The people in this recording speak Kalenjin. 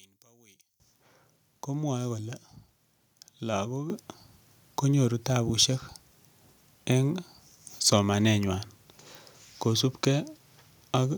ain pa wui komwae kole lagok konyoru tapushek eng' somanenywan kosupgei ak